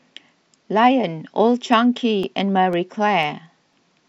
Lion Old Chang Kee and Marie Claire